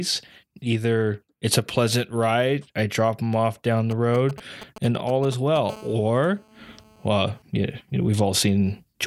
Either it's a pleasant ride, I drop them off down the road, and all is well. Or, well, yeah, you know, we've all seen